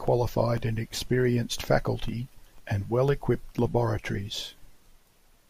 qualified and experienced faculty and well equipped laboratories.